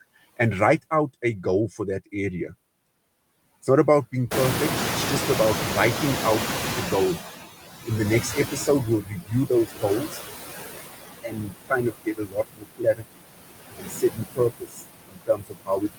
And write out a goal for that area. It's not about being perfect, it's just about writing out the goal. In the next episode, we'll review those goals and kind of get a lot more clarity and setting purpose in terms of how it is that